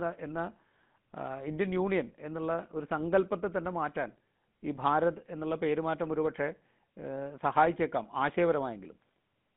എന്ന Indian union എന്നുള്ള ഒരു സങ്കല്പത്തെ തന്നെ മാറ്റാൻ ഈ ഭാരത് എന്നുള്ള പേരുമാറ്റം ഒരുപക്ഷെ സഹായിച്ചേക്കാം ആശയപരമായെങ്കിലും